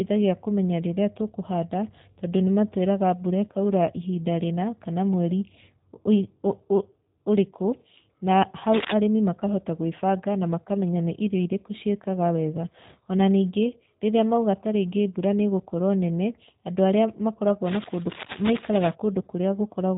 kũmenya rĩrĩa tũkũhanda, tondũ nĩ matwĩraga mbura ikaura ihinda rĩna kana mweri ũrĩkũ na hau arĩmi makahota gwĩbanga na makamenya nĩ irio irĩkũ ciĩkaga wega. Ona ningĩ, rĩrĩa mauga tarĩngĩ mbura nĩ ĩgũkorwo nene andũ arĩa makoragwo na kũndũ maikaraga kũndũ kũrĩa gũkoragwo